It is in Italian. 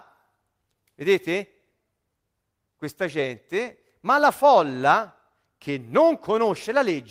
vedete, questa gente, ma la folla che non conosce la legge